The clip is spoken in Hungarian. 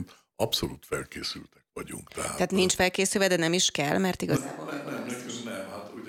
abszolút felkészültek vagyunk. Tehát, tehát nincs felkészülve, de nem is kell, mert igazából ne, megvan Nem, a nekünk nem. Hát